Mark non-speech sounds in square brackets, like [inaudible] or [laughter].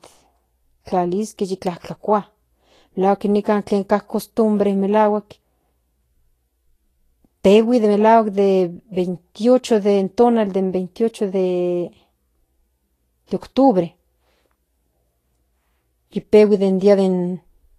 tlaliske yi kua melahuak nikan len ka cost [hesitation] bre melahuak tehui de melahuak de veintiocho den tonal den veintiocho de octubre yipehui den dia de